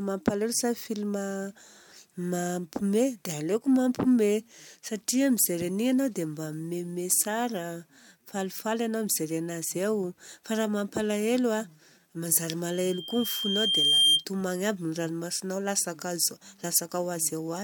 mampalahelo sa mampihomehy dia aleoko mampihomehy satria mijery an'igny anao dia mba mihomehimehy tsara a. Falifaly anao mijery anazy eo. Fa raha mampalahelo a, manjary malahelo koa ny fonao dia la mitomagny aby, ny ranomasonao latsaka ho azy eo